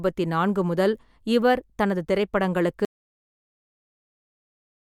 எழுபத்து நான்கு முதல் இவர் தனது திரைப்படங்களுக்கு